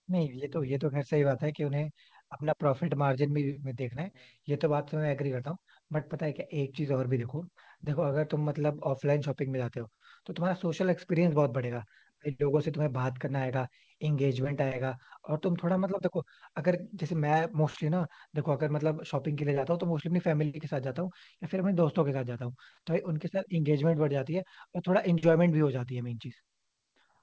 नहीं ये तो ये तो खैर सही बात है कि उन्हें अपना प्रॉफिट मार्जिन भी में देखना है ये तो बात से मैं एग्री करता हूँ बट पता है क्या एक चीज और भी देखो देखो अगर तुम मतलब ऑफलाइन शॉपिंग में जाते हो तो तुम्हारा सोशल एक्सपीरियंस बहुत बढ़ेगा भाई, लोगों से तुम्हें बात करना आएगा एंगेजमेंट आएगा और तुम थोड़ा मतलब देखो अगर जैसे मैं मोस्टली ना देखो अगर मतलब शॉपिंग के लिए जाता हूँ तो मोस्टली अपनी फैमिली के साथ जाता हूँ या फिर अपने दोस्तों के साथ जाता हूँ तो भाई उनके साथ एंगेजमेंट बढ़ जाती है और थोड़ा इंजॉयमेंट भी हो जाती है मेन चीज